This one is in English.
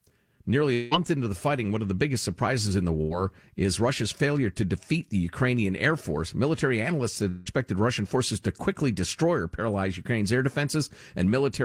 Nearly month into the fighting, one of the biggest surprises in the war is Russia's failure to defeat the Ukrainian Air Force. Military analysts had expected Russian forces to quickly destroy or paralyze Ukraine's air defenses and military